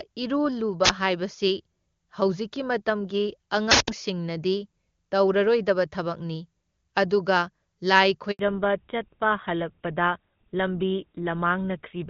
ꯏꯔꯨꯂꯨꯕ ꯍꯥꯏꯕꯁꯤ ꯍꯧꯖꯤꯛꯀꯤ ꯃꯇꯝꯒꯤ ꯑꯉꯥꯡꯁꯤꯡꯅꯗꯤ ꯇꯧꯔꯔꯣꯏꯗꯕ ꯊꯕꯛꯅꯤ, ꯑꯗꯨꯒ ꯂꯥꯏ ꯈꯣꯏꯔꯝꯕ ꯆꯠꯄ ꯍꯜꯂꯛꯄꯗ ꯂꯝꯕꯤ ꯂꯝꯃꯥꯡꯅꯈ꯭ꯔꯤꯕꯅꯤ꯫